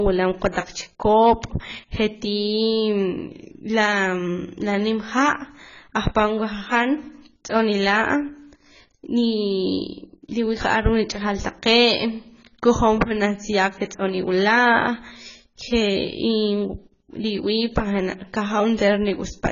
wilam kotaq chikop jetii' la la nim ha' ahpa' waja han tz'oo' nila' nii riwii' ruu' nich'ajal taqee' kojom jenaj tziyaq ke tz'oo' niwila' je' y riwii' pan jenaj qaja hoj onteera niwuspach